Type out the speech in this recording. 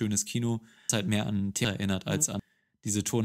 schönes Kino, halt mehr an Theater erinnert als an diese